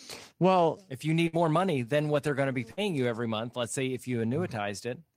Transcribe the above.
Well, if you need more money than what they're going to be paying you every month, let's say if you annuitized it.